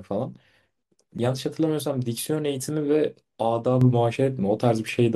falan. Yanlış hatırlamıyorsam diksiyon eğitimi ve adab-ı muaşeret mi? O tarz bir şeydi